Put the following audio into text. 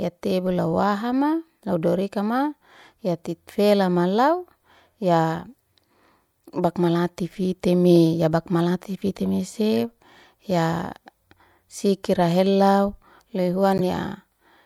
ya tabla wahama lau dorikama ya titfela malau ya bakmatifiteme, yak balatimitef ya sekira helau loyhuan ya.